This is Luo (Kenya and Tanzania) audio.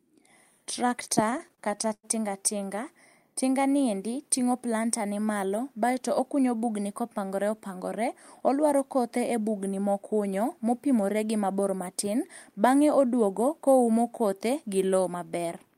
Tractor kata tinga tinga, tinganiendi ting'o planter ne malo baeto okunyo bugni kopangore opangore, oluaro kothe e bugni mokunyo mopimore gi mabor matin, bang'e oduogo koumo kothe gi lo maber.